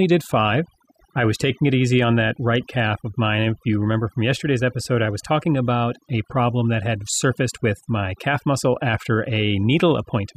did five. I was taking it easy on that right calf of mine. If you remember from yesterday's episode, I was talking about a problem that had surfaced with my calf muscle after a needle appointment.